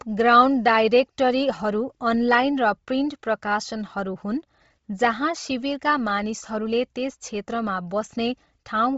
campground डाइरेक्टरीहरू online र print प्रकाशनहरू हुन् जहाँ शिविरका मानिसहरूले त्यस क्षेत्रमा बस्ने ठाउँहरू